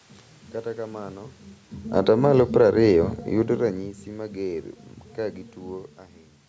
Kata kamano 20% yudo ranyisi mager kagi tuo ahinya.